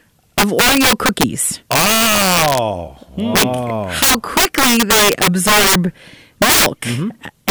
of Oreo cookies. Oh. Like oh. how quickly they absorb milk. Mm-hmm.